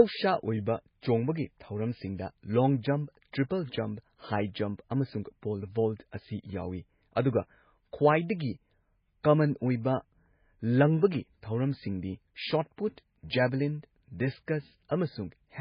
ꯃꯍꯧꯁꯥ ꯑꯣꯏꯕ ꯆꯣꯡꯕꯒꯤ ꯊꯧꯔꯝꯁꯤꯡꯗ long jump, triple jump, high jump, ꯑꯃꯁꯨꯡ ꯄꯣꯜ ꯚꯣꯜꯠ ꯑꯁꯤ ꯌꯥꯎꯏ, ꯑꯗꯨꯒ ꯈ꯭ꯋꯥꯏꯗꯒꯤ ꯀꯃꯟ ꯑꯣꯏꯕ ꯂꯪꯕꯒꯤ ꯊꯧꯔꯝꯁꯤꯡꯗꯤ ꯁꯣꯠ ꯄꯨꯠ, ꯖꯦꯚꯂꯤꯟ, ꯗꯤꯁꯀꯁ, ꯑꯃꯁꯨꯡ